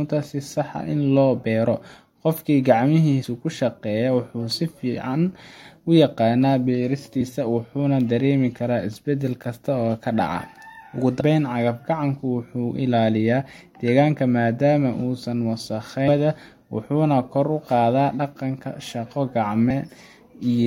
u ah in si sax ah loo beero. Qofkii gacmihiisa ku shaqeeya wuxuu si fiican u yaqaanaa beertiisa, wuxuuna dareemi karaa isbedel kasta oo ka dhaca. Ugu dambeyn, cagaf-gacanku wuxuu ilaaliyaa deegaanka maadaama uusan wasakhayn hawada, wuxuuna kor u qaadaa dhaqanka shaqo gacneedka iyo